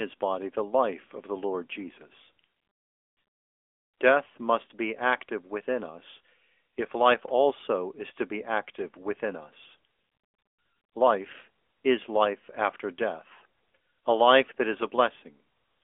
his body the life of the Lord Jesus. Death must be active within us if life also is to be active within us life is life after death, a life that is a blessing.